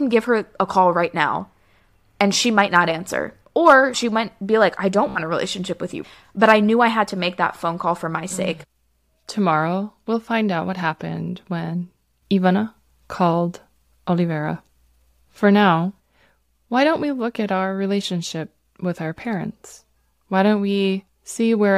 can give her a call right now and she might not answer or she might be like I don't a relationship with you. But I knew I had to make that phone call for my sake. Tomorrow, we'll find out what happened when Ivana called Olivera. For now, why don't we look at our relationship with our parents? Why don't we see where